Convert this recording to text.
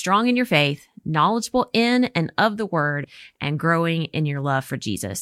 strong in your faith, knowledgeable in and of the Word, and growing in your love for Jesus.